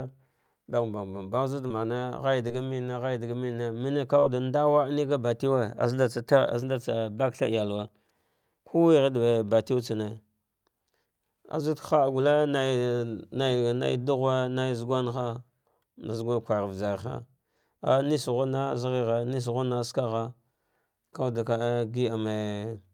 ɗam mbagh mbagh zuɗmannja, daja mene awane ga bative azmanɗatsa baka th. Iyalwakwaze dewe da batietseucte azuɗko kahale gulle nai nai naigh dughe naizu gunha azud kwar vasarha an nishna azghehe ah msghuna azkagha vakda va giɗan